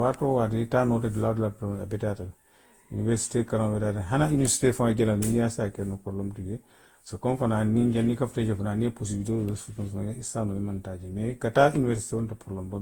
waati woo waati, i taa noota dulaa woo dulaa doroŋ a beteyaata le. Iniwerisitee karaŋo beteyaata le, hani iniwerisitee faŋo te i yaa, i se a ke noo porobeleemu ti jee. Se komiŋ fanaŋ niŋ i ye, janniŋ i ka futa jee fanaŋ niŋ i ye poresediri i se a loŋ i maŋ taa jee. Mee ka taa iniwerisitee wo